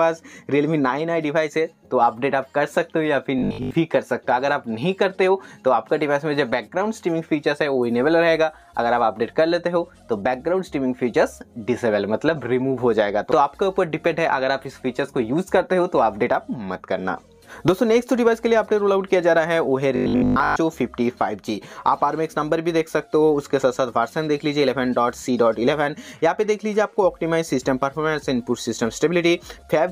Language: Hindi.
पास रियलमी नाइन आई डिवाइस है तो अपडेट आप कर सकते हो या फिर नहीं भी कर सकते सकता अगर आप नहीं करते हो तो आपका डिवाइस में जो बैकग्राउंड स्ट्रीमिंग फीचर्स है वो इनेबल रहेगा अगर आप अपडेट कर लेते हो तो बैकग्राउंड स्ट्रीमिंग फीचर्स डिसेबल मतलब रिमूव हो जाएगा तो आपके ऊपर डिपेंड है अगर आप इस फीचर्स को यूज़ करते हो तो अपडेट आप मत करना दोस्तों नेक्स्ट तो डिवाइस के लिए आपने रोल आउट किया जा रहा है वो है Realme Narzo fifty five G आप आरमेक्स नंबर भी देख सकते हो उसके साथ साथ वर्सन देख लीजिए eleven dot C dot eleven यहाँ पे देख लीजिए आपको optimise system performance input system stability five